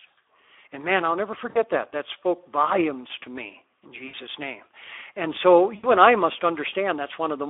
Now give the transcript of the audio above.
And man, I'll never forget that. That spoke volumes to me in Jesus' name. And so you and I must understand that's one of the